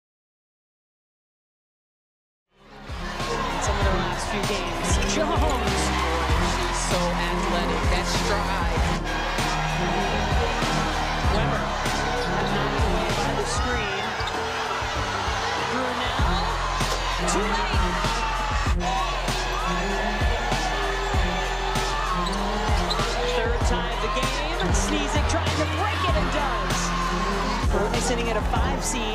truthfully, that had been an issue for Florida State in some of their last few games. Jones. She's so athletic, that stride. Weber knocked away by the screen. Brunelle, too late. Third time the game, Sniezek trying to break it and does. Currently sitting at a five seed